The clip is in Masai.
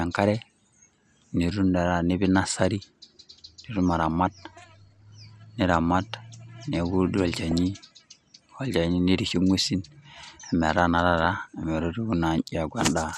enkare, nitum taata nipik nassary nitum aramat niramat, neeku doi olchani olchani, nirishie ngwesin ometaa taata ometotiwuo naa nji aaku endaa